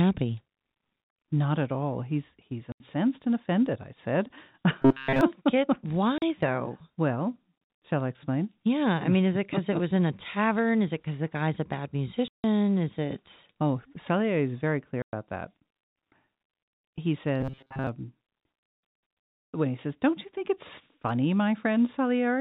happy. Not at all. He's he's incensed and offended, I said. I don't get why though. Well, shall I explain? Yeah, I mean, is it because it was in a tavern? Is it because the guy's a bad musician? Is it? Oh, Salieri is very clear about that. He says, um, when he says, Don't you think it's funny, my friend Salieri?